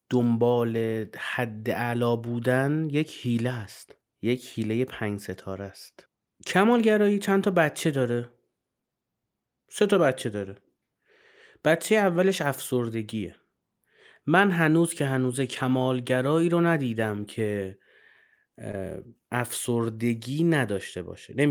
دنبال حد علا بودن یک حیله است یک حیله پنج ستاره است کمالگرایی چند تا بچه داره سه تا بچه داره بچه اولش افسردگیه من هنوز که هنوز کمالگرایی رو ندیدم که افسردگی نداشته باشه